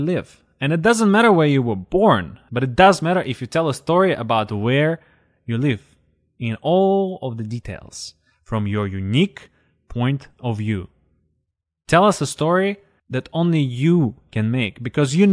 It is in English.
live. And it doesn't matter where you were born, but it does matter if you tell a story about where you live in all of the details from your unique point of view. Tell us a story that only you can make because you